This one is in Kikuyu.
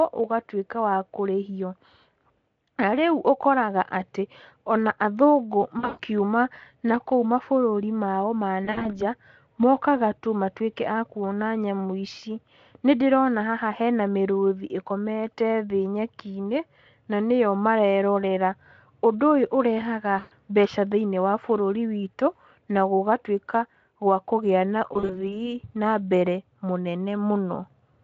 ũgatwĩka wa kũrĩhio, na rĩu ũkoraga atĩ ona athũngũ makiuma nakũu mabũrũri mao ma nanjaa, mokaga tu matwĩke a kuona nyamũ ici, nĩndĩrona haha hena mĩrũthi ĩkomete thĩ nyeki-inĩ, na nĩyo marerorera, ũndũ ũyũ ũrehaga mbeca thĩ-inĩ wa bũrũri witũ, na gũgatwĩka gwa kũgĩa na ũthii nambere mũnene mũno.